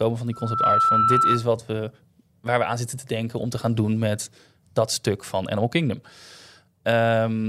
gekomen van die concept art. Van dit is wat we, waar we aan zitten te denken om te gaan doen met dat stuk van Animal Kingdom. Ehm,